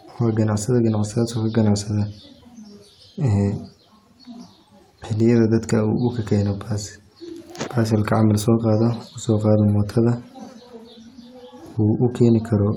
ganacsada wuxuu ka ganacsada wuxuu soo qada adeeg uu ugu keeni karo